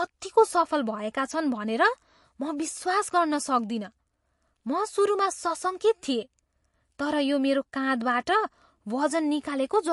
कत्तिको सफल भएका छन् भनेर म विश्वास गर्न सक्दिनँ। म सुरुमा सशङ्कित थिएँ, तर यो मेरो काँधबाट वजन निकालेको